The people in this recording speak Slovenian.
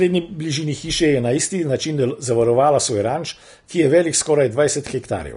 bližini hiše je na isti način zavarovala svoj ranč, ki je velik skoraj dvajset hektarjev.